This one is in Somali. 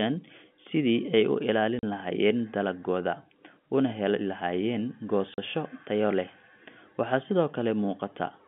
sidii ay u ilaalin lahaayeen dalaggooda, una heli lahaayeen goosasho tayo leh. Waxaa sidoo kale muuqata